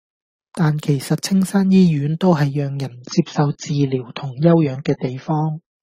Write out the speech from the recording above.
但其實青山醫院都係讓人接受治療同休養嘅地方